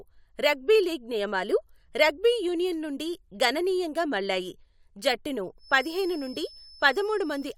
rugby league నియమాలు rugby union నుండి గణనీయంగా మళ్ళాయి, జట్టును పదిహేను నుండి పదమూడు మంది